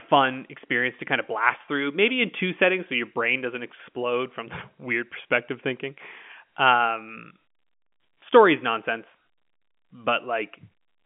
fun experience to kind of blast through, maybe in two settings so your brain doesn't explode from the weird perspective thinking. Um, story's nonsense, but like,